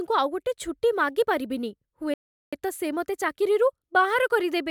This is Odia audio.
ଆଉଗୋଟେ ଛୁଟି ମାଗିପାରିବିନି । ହୁଏତ ସେ ମତେ ଚାକିରିରୁ ବାହାର କରିଦେବେ